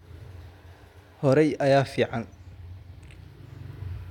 Horeey ayaa fiican.